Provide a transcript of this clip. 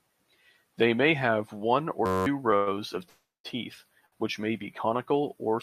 They have one or two rows of teeth, which may be conical or